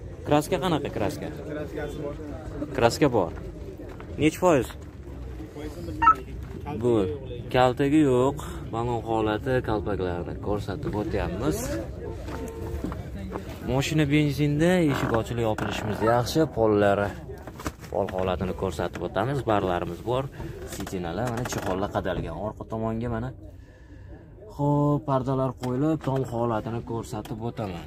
kraska qanaqa kraska kraskasi bor kraska bor nechi foiz bu kaltagi yo'q balon holati kalpaklarini ko'rsatib o'tyapmiz moshina benzinda eshik ochilib yopilishimiz yaxshi pollari fol holatini ko'rsatib o'tamiz barlarimiz bor sitinalar mana cho'hollar qadalgan orqa tomonga mana ho'p pardalar qo'yilib tom holatini ko'rsatib o'taman